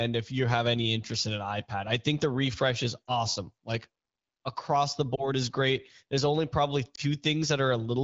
if you have any interest in an iPad. I think the refresh is awesome. Like across the board is great. There's only probably two things that are a little